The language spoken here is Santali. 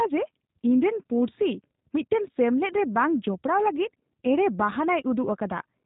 ᱡᱮ ᱤᱧᱨᱮᱱ ᱯᱩᱲᱥᱤ ᱢᱤᱫᱴᱟᱝ ᱥᱮᱢᱞᱮᱫ ᱨᱮ ᱵᱟᱝ ᱡᱚᱯᱚᱲᱟᱣ ᱞᱟᱹᱜᱤᱫ ᱮᱲᱮ ᱵᱟᱦᱟᱱᱟᱭ ᱩᱫᱩᱜ ᱟᱠᱟᱫᱟ